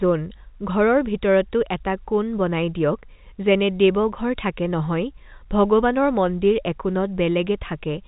zone, ঘৰৰ ভিতৰতো এটা কোণ বনাই দিয়ক, যেনে দেৱঘৰ থাকে নহয়, ভগৱানৰ মন্দিৰ একোণত বেলেগে থাকে,